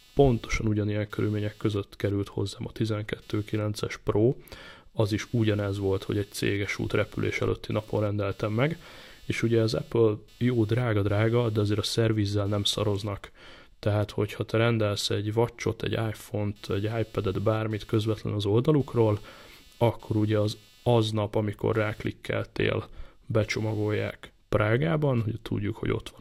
pontosan ugyanilyen körülmények között került hozzám a 12.9-es Pro, az is ugyanez volt, hogy egy céges út repülés előtti napon rendeltem meg, és ugye az Apple jó drága-drága, de azért a szervizzel nem szaroznak. Tehát, hogyha te rendelsz egy vacsot, egy iPhone-t, egy iPad-et, bármit közvetlen az oldalukról, akkor ugye az aznap, amikor ráklikkeltél, becsomagolják Prágában, hogy tudjuk, hogy ott